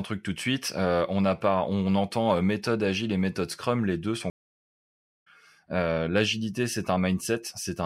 truc tout de suite. Euh, on n'a pas, on entend méthode agile et méthode Scrum, les deux sont L'agilité, c'est un mindset, c'est